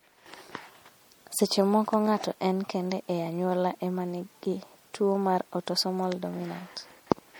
Seche moko ng'ato en kende e anyuola emanigi tuo mar autosomal dominant